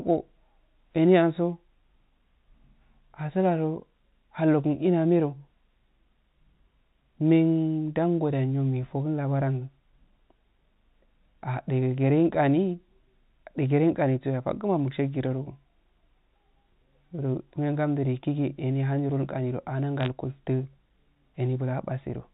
aniansso asilado hall- logun il-ilame menn ddagodanyo mifogun